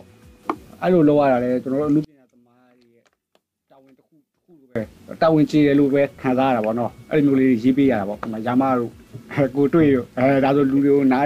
ါ့အဲ့လိုလောက်ရတာလေကျွန်တော်တို့အမှုပညာသမားတွေရဲ့တာဝန်တစ်ခုတစ်ခုလိုပဲတာဝန်ကျေတယ်လို့ပဲခံစားရတာပေါ့နော်အဲ့လိုမျိုးလေးရေးပေးရတာပေါ့ရာမတို့ကိုတွေ့ရအဲဒါဆိုလူတွေကိုနား